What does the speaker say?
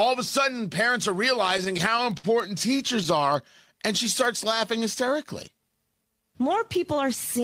all of a sudden parents are realizing how important teachers are, and she starts laughing hysterically. More people are seeing